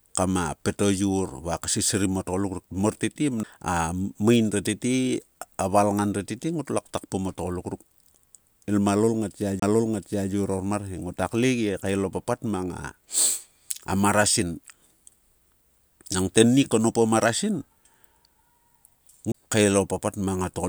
kama pet o yor va ksisrim o tgoluk ruk. mor tete mnam a main to tete. a valngan to tete ngotlo kta kpom o tgoluk ruk ilmalool ngait yayor ormar he. Ngota kle gi kael o papat mang a marasin. Nnag tennik ko noup o marasin. kael o papat mang o tgoluk